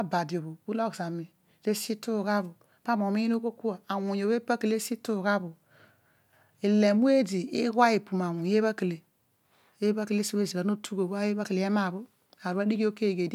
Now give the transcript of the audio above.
badi obho ulogh zami tesi ituugha bho rami umiin ughol kua awuny epakale esi ituugha bho ilele emu eedi ighua epu ma awuny ebha kele osi bho ezira notugh ebh kele ema bho arr bho adigh keghe eedi